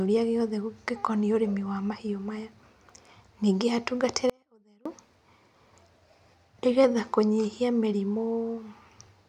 kĩũria gĩothe gĩkoniĩ ũrĩmi wa mahiũ maya. Ningĩ atungatĩre nĩgetha kũnyihia mĩrimũ